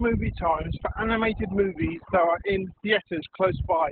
movie times for animated movies that are in theaters close by